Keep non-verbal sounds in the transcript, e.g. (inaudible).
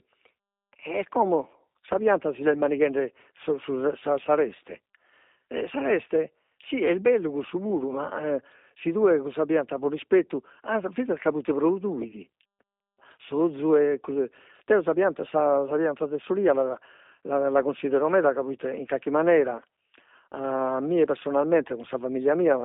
como sa pianta si l'est mandighende su sa s'areste, e s'areste, si est bellu cussu puru, ma e si tue cussa pianta pro rispettu (unintelligible) vivet ca proite produit. S'ozu e (hesitation) deo sa pianta sa sa pianta de s'olia la la considero meda ca proite in carchi manera a mie personarmente cun sa familia mia